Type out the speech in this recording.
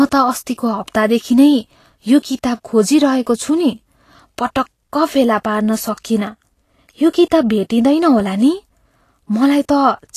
त अस्तिको हप्तादेखि नै यो किताब खोजिरहेको छु नि। पटक्क फेला पार्न सकिएन। यो किताब भेटिँदैन होला नि? मलाई त